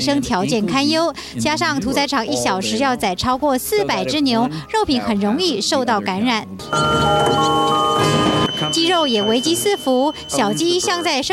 生条件堪忧。加上屠宰场一小时要宰超过四百只牛，肉品很容易受到感染。鸡肉也危机四伏，小鸡像在生